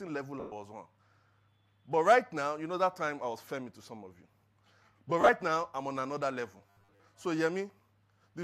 level was on. But right now, you know, that time I was Femi to some of you. But right now, I'm on another level. So, you hear me? This